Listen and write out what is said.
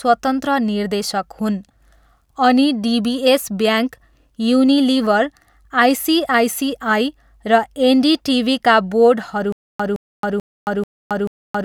स्वतन्त्र निर्देशक हुन् अनि डिबिएस ब्याङ्क, युनिलिभर, आइसिआइसिआई र एनडिटिभीका बोर्डहरूमा